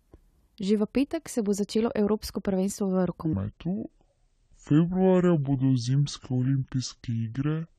Že v petek se bo začelo evropsko prvenstvo v rokometu, februarja bodo zimske olimpijske igre,